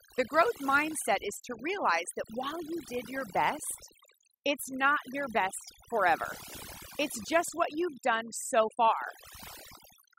The growth mindset is to realize that while you did your best, it's not your best forever. It's just what you've done so far.